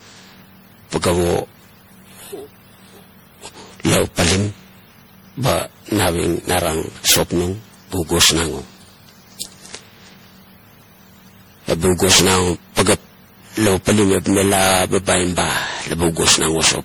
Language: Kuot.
pagap o la papalim ba naring narang sop nung ga ugosnang o. Eba ugosnang pagap la papalim eba mela babai ba la ba ugosnang o sop